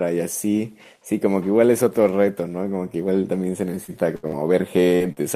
y así, sí, como que igual es otro reto, ¿no? Como que igual también se necesita como ver gente,